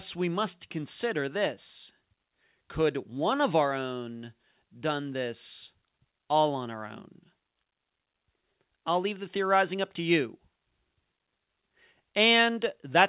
we must consider this. Could one of our own done this all on our own? I'll leave the theorizing up to you. And that's